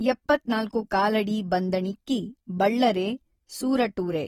ಎಪ್ಪತ್ತ್ನಾಲ್ಕು ಕಾಲಡಿ ಬಂದಣಿಕ್ಕೆ ಬಳ್ಳರೆ ಸೂಱಟೂರೆ